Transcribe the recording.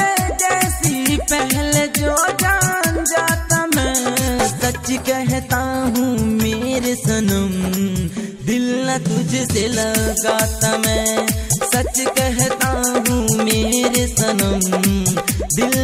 के जैसी पहले जो जान जाता मैं सच कहता हूँ मेरे सनम दिल न तुझसे लगाता मैं सच कहता हूँ मेरे सनम दिल